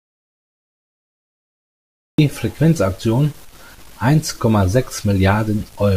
Fünf-G-Frequenzauktion: Eins Komma sechs Milliarden Euro.